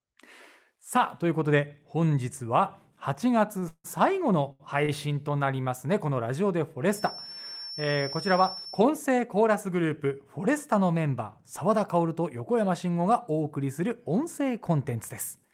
さあ、ということで本日は8月最後の配信となりますね。このラジオでフォレスタ。えー、こちらは混成コーラスグループフォレスタのメンバー澤田薫と横山慎吾がお送りする音声コンテンツです。